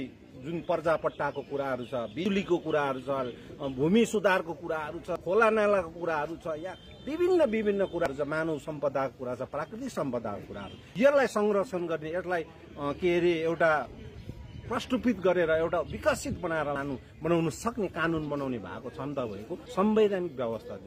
जुन पर्जापट्टाको कुराहरू छ बिजुलीको कुराहरू छ भूमि सुधारको कुराहरू छ खोला नालाको कुराहरू छ या विभिन्न विभिन्न कुराहरू छ मानव सम्पदाको कुरा छ प्राकृतिक सम्पदाको कुराहरू यसलाई संरक्षण गर्ने यसलाई के अरे एउटा प्रष्टुपित गरेर एउटा विकसित बनाएर लानु बनाउन सक्ने कानुन बनाउने भएको क्षमता भएको संवैधानिक व्यवस्था